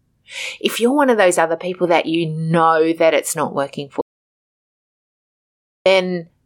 If you're one of those other people that you know that it's not working for then